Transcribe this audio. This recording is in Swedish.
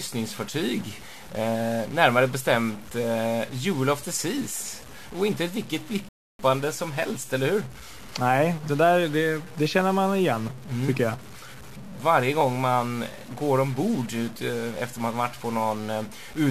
kryssningsfartyg. Uh, närmare bestämt uh, Jewel of the Seas. Och inte vilket blippande som helst, eller hur? Nej, det där det, det känner man igen, mm. tycker jag varje gång man går ombord ut, eh, efter man varit på någon eh,